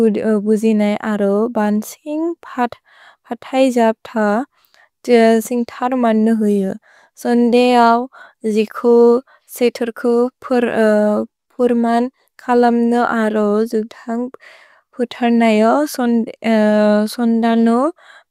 बुजि न्इ अरो बन्सिन्ग् पथै जप्त सिन्ग्थर्मन् नु हुइअ। सोन्देअ जिकु सेतुर्कु पुर्मन् कलम् नु अरो जुतन्ग् पुतर् न्इअ सोन्दनु